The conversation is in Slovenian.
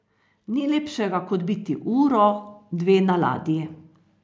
Ni lepšega kot biti uro, dve na ladji.